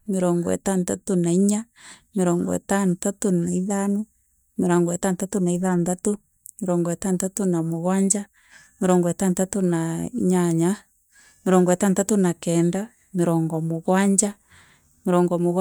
mirongo iranratû inya, mirongo irantarû na ithono, mirongo irantarû na inyanya, mirongo irantatû na mûgwanja, mirongo itantarû na inyanya, mirongo itantarû na kenda, mirongo miogwanja